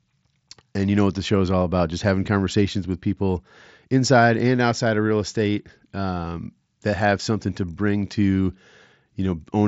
And you know what the show is all about just having conversations with people inside and outside of real estate um, that have something to bring to, you know, owning